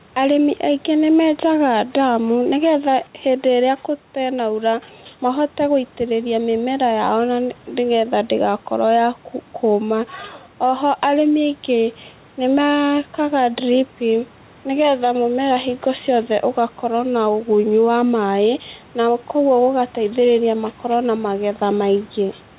Arĩmi aingĩ nĩmenjaga ndamu, nĩgetha hĩndĩ ĩrĩa gũtenaura, mahote gũitĩrĩria mĩmera yao na nĩgetha ndĩgakorwo ya ku kũma, oho arĩmi aingĩ, nĩmekaga dripping nĩgetha mũmera hingo ciothe ũgakorwo na ũgunyu wa maĩ na koguo ũgateithĩriria makorwo na magetha maingĩ.